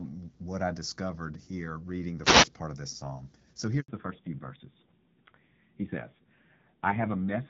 what I discovered here reading the first part of this psalm. So here's the first few verses. He says, I have a message